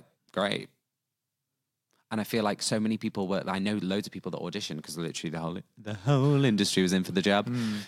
"Great." And I feel like so many people were. I know loads of people that auditioned because literally the whole the whole industry was in for the job. Mm.